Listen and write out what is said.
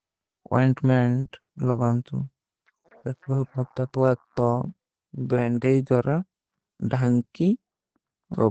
ଵୈଂଟ ମୈଂଟ। ଲଗାନତୁ ପ୍ରଧମେ ହାଲୁକା ତୋ ଏକତା ବେଂଡେଜ ଜରା ଢଂକୀ